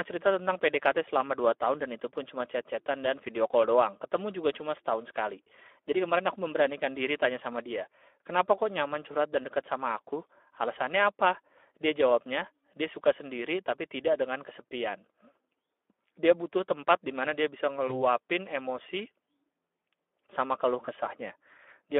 cerita tentang PDKT selama 2 tahun dan itu pun cuma chat-chatan dan video call doang. Ketemu juga cuma setahun sekali. Jadi kemarin aku memberanikan diri tanya sama dia. Kenapa kok nyaman curhat dan dekat sama aku? Alasannya apa? Dia jawabnya, dia suka sendiri tapi tidak dengan kesepian. Dia butuh tempat di mana dia bisa ngeluapin emosi sama keluh kesahnya. Dia